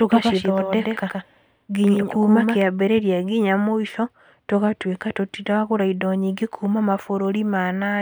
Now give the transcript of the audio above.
tũgacithondeka kuuma kĩambĩrĩria nginya mũico. Tũgatuĩka tũtiragũra indo nyingĩ kuuma mabũrũri ma na